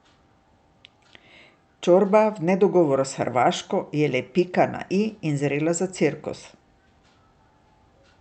Čorba v nedogovoru s Hrvaško je le pika na i in zrela za cirkus.